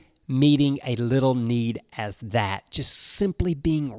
meeting a little need as that, just simply being